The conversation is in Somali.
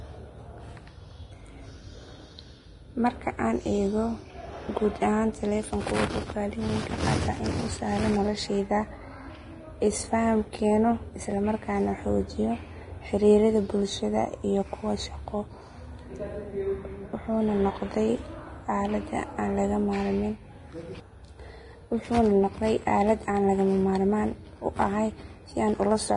guud ahaan, teleefanku wuxuu kaalin weyn ka qaatay in uu sahlo noloshayda, isfaham keeno, isla markaana xoojiyo xiriirrada bulshada iyo kuwa shaqo. Wuxuu noqday aalad aan lagama maarmaan u ahay si aan ula socdo